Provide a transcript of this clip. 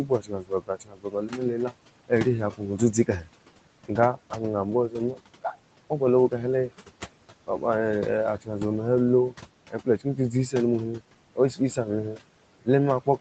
ibu kyanhazba kyanhazba baŋ lumi lela are hi kpo nha dzudze ekahe nga anhambo sa luma kai owo ba lo wo kahe le ow akyanhanzba hi alu ekpla chiki dzedze anum hi zga si awyen la me kpo kahe